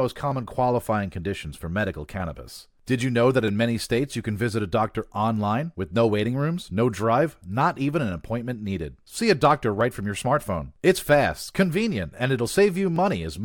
most common qualifying conditions for medical cannabis. Did you know that in many states you can visit a doctor online with no waiting rooms, no drive, not even an appointment needed? See a doctor right from your smartphone. It's fast, convenient, and it'll save you money as